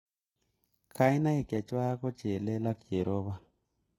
Kainaik chechwak ko chelel ak cherobon